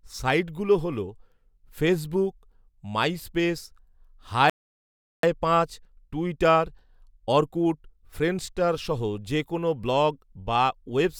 site গুলো হল, Facebook, MySpace, hi পাঁচ, টুইটার, অরকুট, ফ্রেন্ডষ্টার সহ যে কোন ব্লগ বা ওয়েব